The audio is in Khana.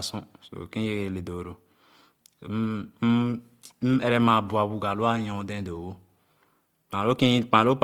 sor so kèn i bee le doo lom mm ere ma bua-wuga lo a nyo dee doo-wo kpa lo kie kpa loo kpa